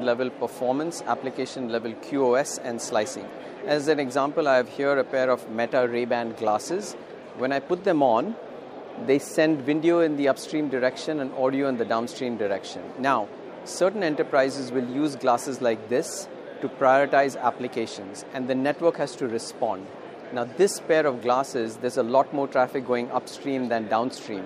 level performance, application level QoS and slicing. As an example, I have here a pair of Meta Ray-Ban glasses. When I put them on, they send video in the upstream direction and audio in the downstream direction. Now, certain enterprises will use glasses like this to prioritize applications and the network has to respond. Now this pair of glasses, there's a lot more traffic going upstream than downstream.